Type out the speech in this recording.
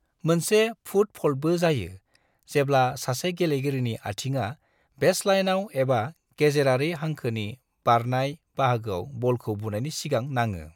मोनसे 'फुट फल्ट'बो जायो जेब्ला सासे गेलेगिरिनि आथिङा बेसलाइनाव एबा गेजेरारि हांखोनि बारायनाय बाहागोआव बलखौ बुनायनि सिगां नाङो।